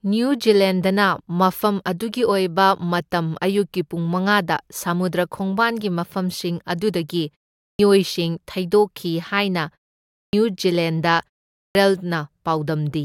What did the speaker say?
New ꯖꯤꯂꯦꯟꯗꯅ ꯃꯐꯝ ꯑꯗꯨꯒꯤ ꯑꯣꯏꯕ ꯃꯇꯝ ꯑꯌꯨꯛꯀꯤ ꯄꯨꯡ ꯃꯉꯥꯗ ꯁꯃꯨꯗ꯭ꯔ ꯈꯣꯡꯕꯥꯟꯒꯤ ꯃꯐꯝꯁꯤꯡ ꯑꯗꯨꯗꯒꯤ ꯃꯤꯑꯣꯏꯁꯤꯡ ꯊꯩꯗꯣꯛꯈꯤ ꯍꯥꯏꯅ ꯅ꯭ꯌꯨ ꯖꯤꯂꯦꯟꯗ ꯍꯦꯔꯜꯗꯅ ꯄꯥꯎꯗꯝꯃꯤ꯫